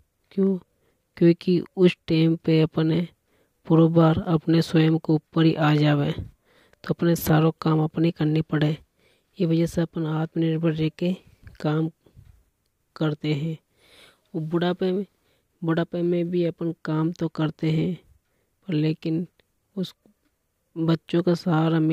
क्यों क्योंकि उन टेम पे अपनो पुरों भार अपने ऊपर ही आ जावे इ वजह से अपनो सारो काम अपने ही करना पड़े ई वजह से अपन आत्मनिर्भर रेके काम करते है। बुढ़ापे बुढ़ापे में भी हम काम तो करते हे लेकिन बच्चों का सहारा